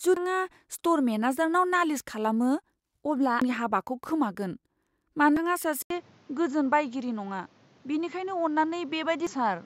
जुदि नोंथाङा स्ट'र मेनेजारनाव नालिस खालामो, अब्ला आंनि हाबाखौ खोमागोन, मानोना नोंथाङा सासे गोजोन बायगिरि नङा, बेनिखायनो अन्नानै बेबादि सार।